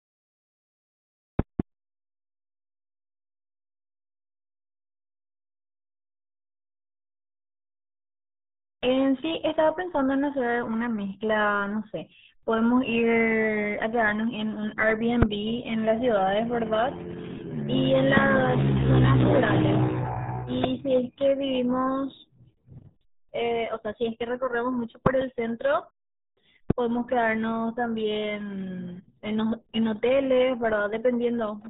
En sí, estaba pensando en hacer una mezcla, no sé, podemos ir a quedarnos en un Airbnb en las ciudades, ¿verdad? Y en las zonas rurales. Y si es que vivimos eh, o sea, si es que recorremos mucho por el centro, podemos quedarnos también en, ho- en hoteles, ¿verdad? Dependiendo